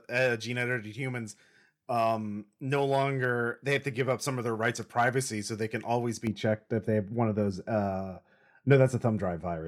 uh, gene edited humans um no longer they have to give up some of their rights of privacy so they can always be checked if they have one of those uh no that's a thumb drive virus